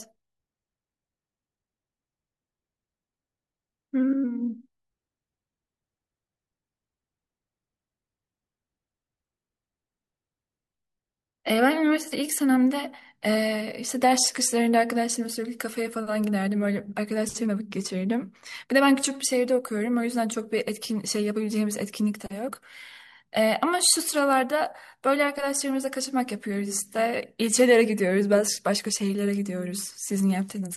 Hmm. E, Ben üniversitede ilk senemde e, işte ders çıkışlarında arkadaşlarımla sürekli kafeye falan giderdim. Öyle arkadaşlarımla vakit geçirirdim. Bir de ben küçük bir şehirde okuyorum. O yüzden çok bir etkin şey yapabileceğimiz etkinlik de yok. E, ama şu sıralarda böyle arkadaşlarımızla kaçamak yapıyoruz işte. İlçelere gidiyoruz, bas- başka şehirlere gidiyoruz sizin yaptığınız